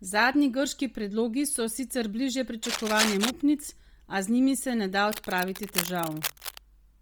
Zadnji grški predlogi so sicer bliže pričakovanjem upnic, a z njimi se ne da odpraviti težav.